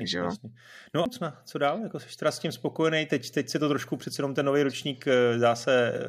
takže jo. Jasný. No budoucna? Co dál? Jako jsi teda s tím spokojený, teď, teď se to trošku přece jenom ten nový ročník eh, zase